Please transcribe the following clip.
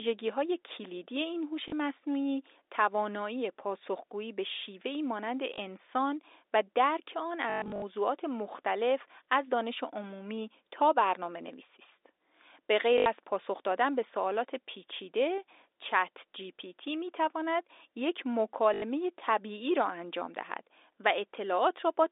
ویژگی های کلیدی این هوش مصنوعی توانایی پاسخگویی به شیوهی مانند انسان و درک آن از موضوعات مختلف از دانش عمومی تا برنامه نویسی است. به غیر از پاسخ دادن به سوالات پیچیده، چت جی پی تی می تواند یک مکالمه طبیعی را انجام دهد و اطلاعات را با